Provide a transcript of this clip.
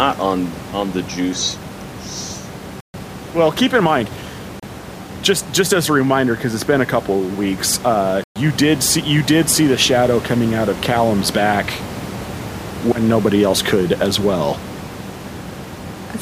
not on on the juice. Well, keep in mind, just just as a reminder, because it's been a couple of weeks, uh, you did see you did see the shadow coming out of Callum's back when nobody else could as well. I